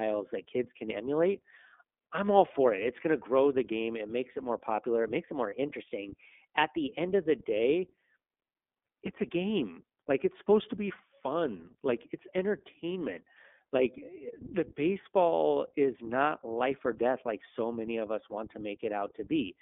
styles that kids can emulate, I'm all for it. It's going to grow the game. It makes it more popular. It makes it more interesting. At the end of the day, it's a game. Like it's supposed to be fun. Like it's entertainment. Like eh, the baseball is not life or death like so many of us want to make it out to be.